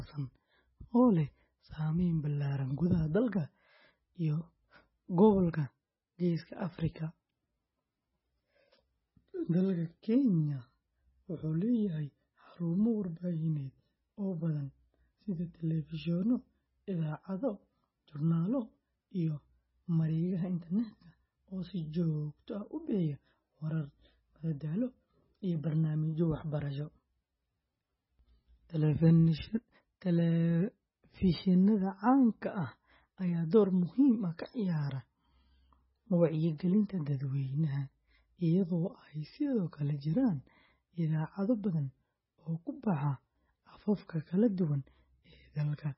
oo leh saameyn ballaaran gudaha dalka iyo gobolka Geeska Afrika. Dalka Kenya wuxuu leeyahay xarumo warbaahineed oo badan sida telefishinno, idaacado, joornaallo, iyo mareegaha internetka oo si joogto ah u bixiya warar, madadaalo, iyo barnaamijyo waxbarasho. Telefishinnada caanka ah ayaa door muhiim ah ka ciyaara wacyigelinta dadweynaha, iyadoo ay sidoo kale jiraan idaacado badan oo ku baxa afafka kala duwan ee dalka,